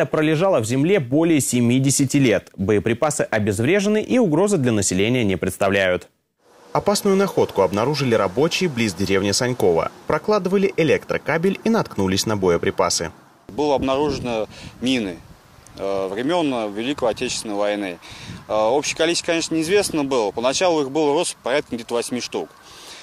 пролежало в земле более 70 лет. Боеприпасы обезврежены и угрозы для населения не представляют. Опасную находку обнаружили рабочие близ деревни Санькова. Прокладывали электрокабель и наткнулись на боеприпасы. Было обнаружено мины Э, времен Великой Отечественной войны. Э, общее количество, конечно, неизвестно было. Поначалу их было рост порядка где-то 8 штук.